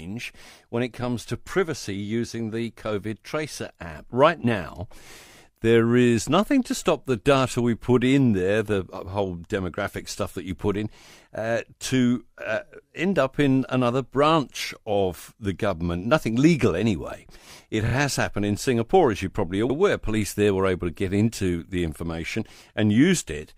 when it comes to privacy using the COVID Tracer app. Right now, there is nothing to stop the data we put in there, the uh, whole demographic stuff that you put in, uh, to uh, end up in another branch of the government. Nothing legal anyway. It has happened in Singapore, as you're probably aware. Police there were able to get into the information and used it